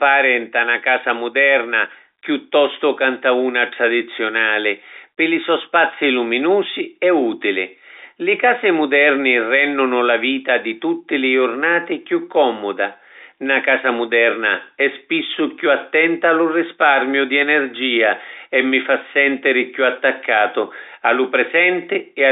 campari nta na casa muderna chiuttostu ca nta una tradiziunali pi li so spazi luminusi e utili. Li casi muderni rennunu la vita di tutti li jurnati chiù commuda. Na casa muderna è spissu chiù attenta a lu risparmiu di energia e mi fa sentiri chiù attaccatu a lu prisenti e a